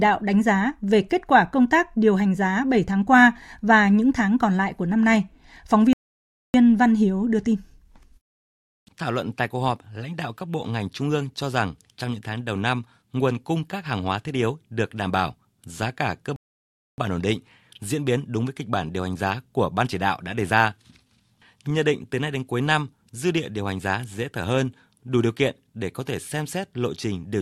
đạo đánh giá về kết quả công tác điều hành giá 7 tháng qua và những tháng còn lại của năm nay. Phóng viên Văn Hiếu đưa tin. Thảo luận tại cuộc họp, lãnh đạo các bộ ngành trung ương cho rằng trong những tháng đầu năm, nguồn cung các hàng hóa thiết yếu được đảm bảo, giá cả cơ bản ổn định, diễn biến đúng với kịch bản điều hành giá của ban chỉ đạo đã đề ra. Nhận định từ nay đến cuối năm, dư địa điều hành giá dễ thở hơn – đủ điều kiện để có thể xem xét lộ trình điều